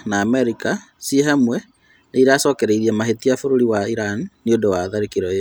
na Amerika cĩĩhamwe nĩiracokereria mahĩtia bũrũri wa Iran nĩũndũ wa tharĩkĩro